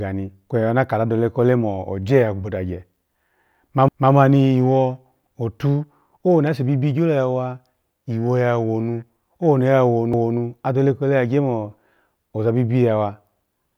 gani kwe ona kada kdemo ojk yagbodagaye. Mumani iwo out, owoni asebibi gyo ya wa iwo ya wonu, owo ni oya wonu adole kole ya gyu mo oza bibi yawa,